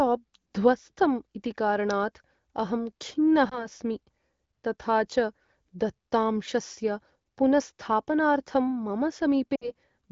ध्वस्तम् इति कारणात् अहं खिन्नः अस्मि, तथा च दत्तांशस्य पुनःस्थापनार्थं मम समीपे